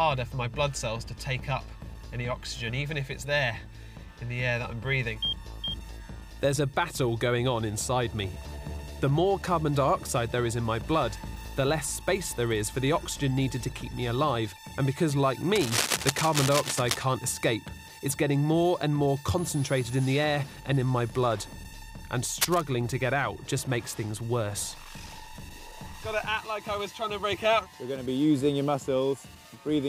harder for my blood cells to take up any oxygen, even if it's there in the air that I'm breathing. There's a battle going on inside me. The more carbon dioxide there is in my blood, the less space there is for the oxygen needed to keep me alive, and because, like me, the carbon dioxide can't escape, it's getting more and more concentrated in the air and in my blood. And struggling to get out just makes things worse. Gotta act like I was trying to break out. You're gonna be using your muscles, breathing